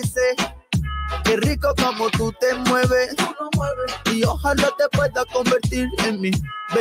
pensé. Qué rico como tú te mueves. Y ojalá te pueda convertir en mí.